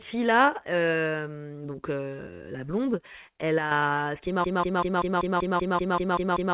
fille-là, euh, donc euh, la blonde, elle a. Ce qui est marrant,